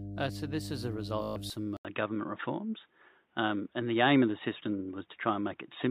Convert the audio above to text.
Uh, so, this is a result of some uh, government reforms, um, and the aim of the system was to try and make it